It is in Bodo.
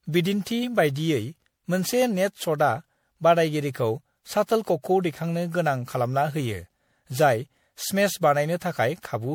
"बिदिन्थि बायदियै, मोनसे नेट शटआ बादायगिरिखौ शाटोलककखौ दैखांनो गोनां खालामना होयो, जाय स्मेश बानायनो थाखाय खाबु